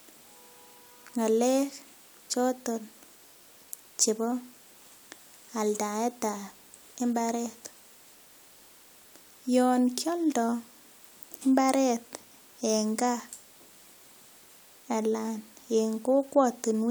ng'alek choton chebo aldaet ab mbaret yon kioldoo mbaret en gaa alan en kokwotinwek